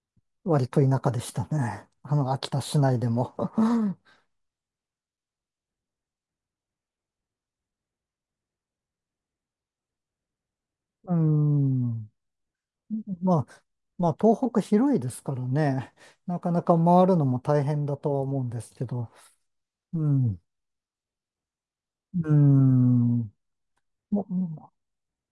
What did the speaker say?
割と田舎でしたね。あの、秋田市内でも。うん。まあ、まあ、東北広いですからね、なかなか回るのも大変だとは思うんですけど、うん、うん、も